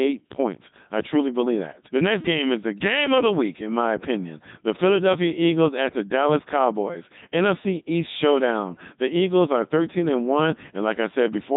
points. I truly believe that. The next game is the game of the week, in my opinion. The Philadelphia Eagles at the Dallas Cowboys. NFC East Showdown. The Eagles are 13 and 1, and like I said before,